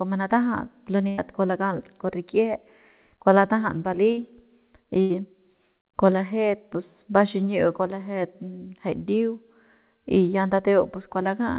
kua manatajat laniat kua lakal kua rik'ie kua latajat bali y kua lajet pus baxini'iu kua lajet jay ndiu y ya ndateu pus kua laka'a